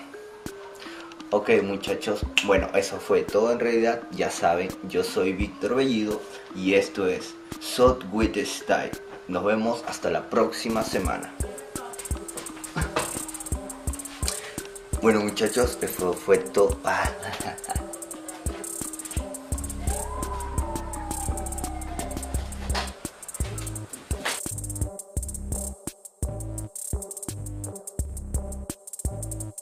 Ok muchachos, bueno, eso fue todo en realidad, ya saben, yo soy Víctor Bellido y esto es Sot With Style. Nos vemos hasta la próxima semana. Bueno muchachos, eso fue todo.